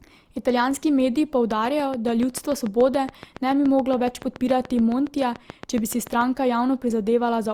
Italijanski mediji poudarjajo, da Ljudstvo svobode ne bi moglo več podpirati Montija, če bi si stranka javno prizadevala